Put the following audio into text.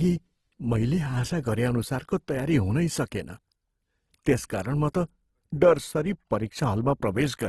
लागि मैले आशा गरेअनुसारको तयारी हुनै सकेन, त्यसकारण म त डरसरि परीक्षा हलमा प्रवेश